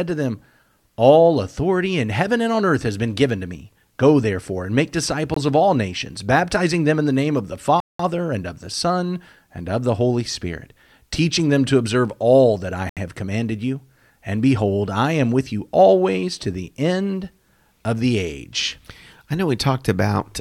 to them, all authority in heaven and on earth has been given to me. Go therefore and make disciples of all nations, baptizing them in the name of the Father and of the Son and of the Holy Spirit, teaching them to observe all that I have commanded you. And behold, I am with you always to the end of the age. I know we talked about